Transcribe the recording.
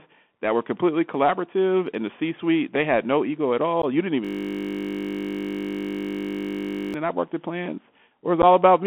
that were completely collaborative in the C suite. They had no ego at all. You didn't even then I worked at plans where it's all about